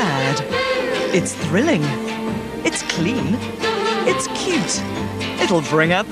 sad, it's thrilling, it's clean, it's cute. It'll bring out